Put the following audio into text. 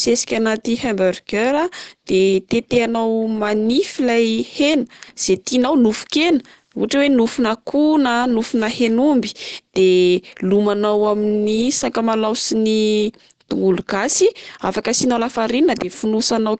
sesika anaty hamburgers a de tetehanao manify ilay hena ze tianao nofo-kena ohatra oe nofona akoho na nofona hen'omby de lomanao amin'ny sakamalaho sy ny tongolo gasy afaka asianao lafarinina de fonosanao